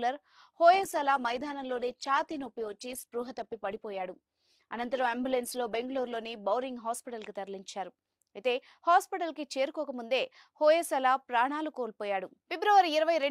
హోయసలా మైదానంలోనే ఛాతీ నొప్పి వచ్చి స్పృహ తప్పి పడిపోయాడు అనంతరం అంబులెన్స్లో బెంగళూరులోని బౌరింగ్ హాస్పిటల్కి తరలించారు అయితే హాస్పిటల్ కి చేరుకోకముందే హోయసల ప్రాణాలు కోల్పోయాడు ఫిబ్రవరి ఇరవై